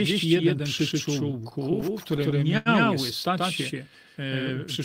41 y, przyczółków, które miały stać się y,